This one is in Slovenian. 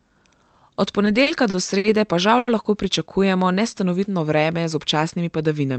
Od ponedeljka do srede pa žal lahko pričakujemo nestanovitno vreme z občasnimi padavinami.